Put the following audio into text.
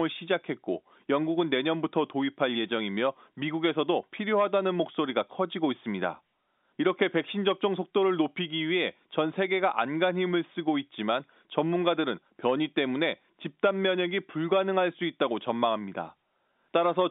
시작했고 영국은 내년부터 도입할 예정이며 미국에서도 필요하다는 목소리가 커지고 있습니다. 이렇게 백신 접종 속도를 높이기 위해 전 세계가 안간 힘을 쓰고 있지만 전문가들은 변이 때문에 집단 면역이 불가능할 수 있다고 전망합니다. 따라서